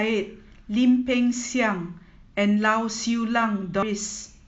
Said Lim Peng Siang and Lau Siew Lang Doris